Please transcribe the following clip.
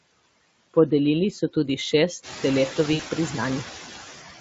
Podelili so tudi šest Steletovih priznanj.